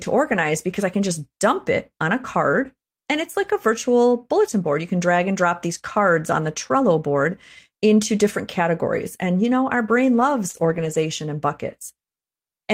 to organize because I can just dump it on a card and it's like a virtual bulletin board. You can drag and drop these cards on the Trello board into different categories. And you know, our brain loves organization and buckets.